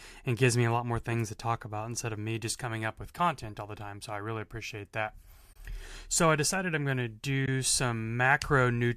and gives me a lot more things to talk about instead of me just coming up with content all the time. So, I really appreciate that. So, I decided I'm going to do some macronutrient